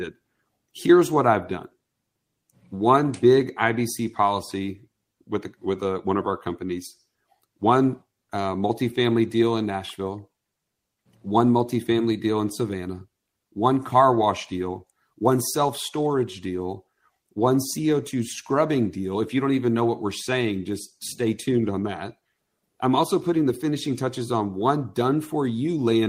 here's what I've done. One big IBC policy with a, with a, one of our companies, one uh, multifamily deal in Nashville, one multifamily deal in Savannah, one car wash deal, one self storage deal, one CO2 scrubbing deal. If you don't even know what we're saying, just stay tuned on that. I'm also putting the finishing touches on one done for you land